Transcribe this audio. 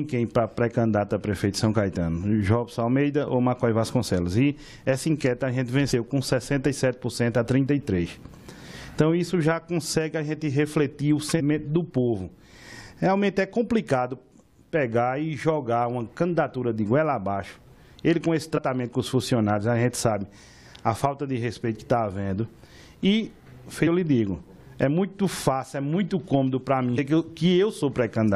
em quem para pré-candidato a prefeito de São Caetano? Jobson Almeida ou Macói Vasconcelos? E essa enquete a gente venceu com 67% a 33%. Então isso já consegue a gente refletir o sentimento do povo. Realmente é complicado pegar e jogar uma candidatura de goela abaixo. Ele com esse tratamento com os funcionários, a gente sabe a falta de respeito que está havendo. E, feito eu lhe digo, é muito fácil, é muito cômodo para mim que eu, que eu sou pré-candidato